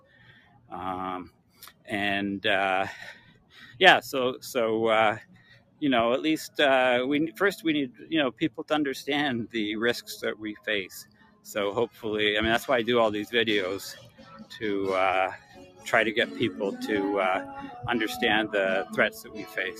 Um, and uh, yeah, so, so uh, you know, at least uh, we first we need, you know, people to understand the risks that we face. So hopefully, I mean, that's why I do all these videos to uh, try to get people to uh, understand the threats that we face.